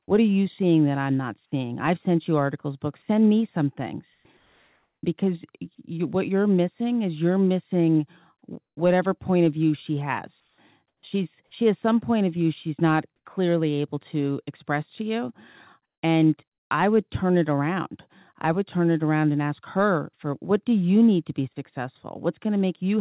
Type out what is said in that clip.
What are you seeing that I'm not seeing? I've sent you articles, books. Send me some things because you, what you're missing is you're missing whatever point of view she has. She's she has some point of view she's not clearly able to express to you, and I would turn it around. I would turn it around and ask her for what do you need to be successful? What's going to make you